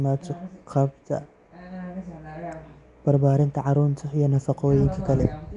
imaato qabkaa barbarintaa caruurta iyo nafaqooyinka kalee